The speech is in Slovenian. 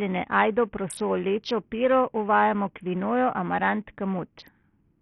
ajdo, proso, lečo, piro, uvajamo kvinojo, amarant, kamut ...